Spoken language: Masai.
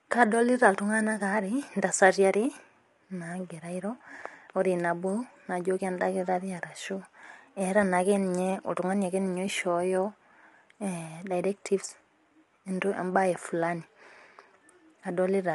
Kadolita oltungani aree ,ntasati are nagira airo ore nabo naajo endakitari Ashu etaa akeninye oltungani akeninye oshoo (directives) ebaye (Fulani)adolita